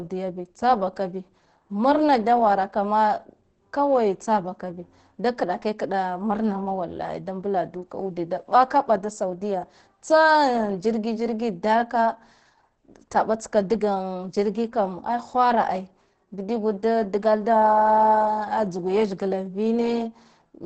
saudiya bit sabakabiya marna da waraka kawai tsabakabi, da kɗakai kɗa marna nda wallahi da mbladuka ude da ɓakaɓa da saudiya tsa an jirgijirgi daka taɓa tskan dagan jirgi kam ai hwara ai, bidiguda da dgala da tsugwa lethgla vine